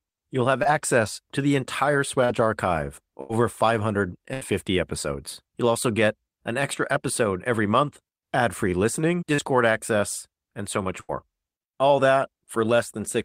you'll have access to the entire Swag archive, over 550 episodes. You'll also get an extra episode every month, ad free listening, Discord access, and so much more. All that for less than six